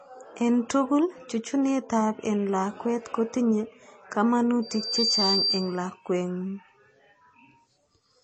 entugul:chuchunetab en lakwet kotinyei kamanutik chechang en lakwetngung